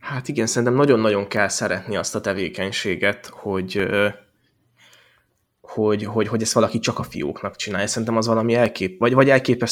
Hát igen, szerintem nagyon-nagyon kell szeretni azt a tevékenységet, hogy, hogy, hogy, hogy ezt valaki csak a fióknak csinálja. Szerintem az valami elkép, vagy, vagy elképesztő